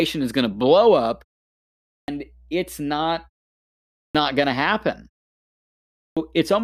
is going to blow up and it's not not going to happen. So it's